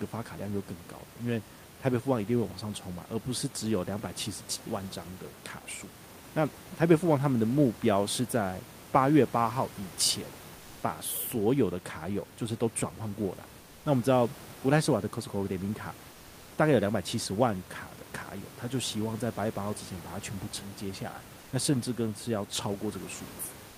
发卡量又更高了，因为台北富邦一定会往上冲嘛，而不是只有两百七十几万张的卡数。那台北富邦他们的目标是在八月八号以前把所有的卡友就是都转换过来。那我们知道国泰世华的 c o s c o 联名卡大概有两百七十万卡的卡友，他就希望在八月八号之前把它全部承接下来。那甚至更是要超过这个数字。